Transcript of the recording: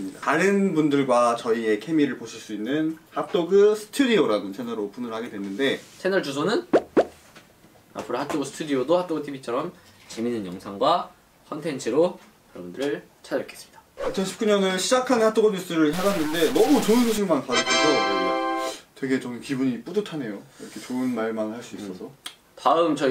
다른 분들과 저희의 케미를 보실 수 있는 핫도그 스튜디오라는 채널 을 오픈을 하게 됐는데 채널 주소는 앞으로 핫도그 스튜디오도 핫도그 TV처럼 재밌는 영상과 컨텐츠로 여러분들을 찾아뵙겠습니다. 2019년을 시작하는 핫도그 뉴스를 해봤는데 너무 좋은 소식만 가득해서 되게 좀 기분이 뿌듯하네요. 이렇게 좋은 말만 할 수 있어서. 음. 다음 저희